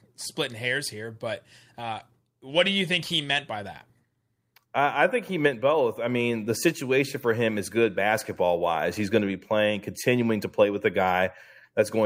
splitting hairs here. But uh, what do you think he meant by that? I think he meant both. I mean, the situation for him is good basketball wise. He's going to be playing, continuing to play with a guy that's going